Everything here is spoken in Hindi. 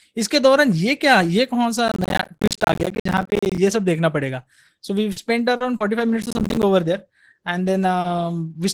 इसके दौरान ये क्या ये कौन सा नया ट्विस्ट आ गया कि जहाँ पे ये सब देखना पड़ेगा so we spend around forty five minutes something over there and then we